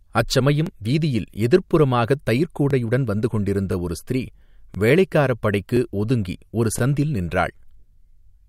அச்சமயம் வீதியில் எதிர்ப்புறமாகத் தயிர்க் கூடையுடன் வந்து கொண்டிருந்த ஒரு ஸ்திரீ வேளைக்காரப் படைக்கு ஒதுங்கி ஒரு சந்தில் நின்றாள்.